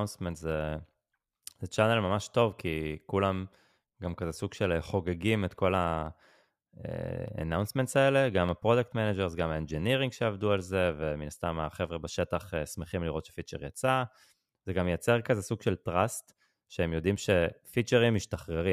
announcement זה, זה צ'אנל ממש טוב, כי כולם גם כזה סוג של חוגגים את כל ה... אנאונסמנטס אה, האלה, גם הפרודקט מנג'רס, גם האנג'ינירינג שעבדו על זה, ומן הסתם החבר'ה בשטח אה, שמחים לראות שפיצ'ר יצא. זה גם ייצר כזה סוג של טראסט, שהם יודעים שפיצ'רים משתחררים,